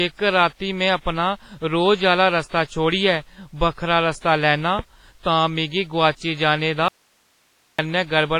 जेकर रातीं में अपना रोजै आह्‌ला रस्ता छोड़ियै बक्खरा रस्ता लैन्ना आं तां मिगी गोआची जाने दा कन्नै गड़बड़